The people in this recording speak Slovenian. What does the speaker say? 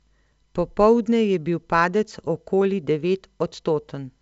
Popoldne je bil padec okoli devetodstoten.